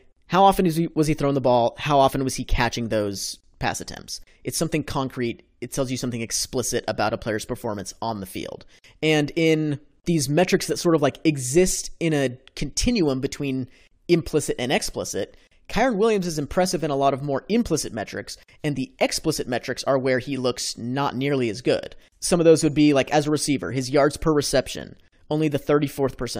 how often is he, was he throwing the ball? How often was he catching those pass attempts? It's something concrete. It tells you something explicit about a player's performance on the field. And in these metrics that sort of like exist in a continuum between implicit and explicit, Kyren Williams is impressive in a lot of more implicit metrics, and the explicit metrics are where he looks not nearly as good. Some of those would be like as a receiver, his yards per reception, only the 34th